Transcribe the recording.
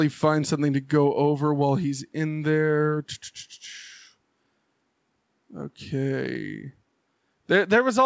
find something to go over while he's in there. Okay. There, there was